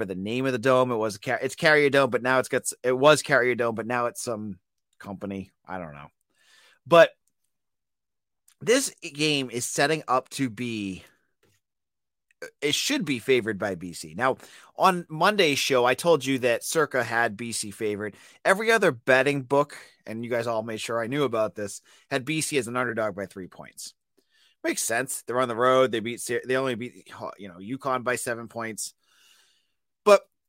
the name of the dome. It was it's Carrier Dome, but now it's got it was Carrier Dome, but now it's some company. I don't know. But this game is setting up to be it should be favored by BC. Now, on Monday's show, I told you that Circa had BC favored. Every other betting book, and you guys all made sure I knew about this, had BC as an underdog by three points. Makes sense. They're on the road. They beat. They only beat you know UConn by seven points. But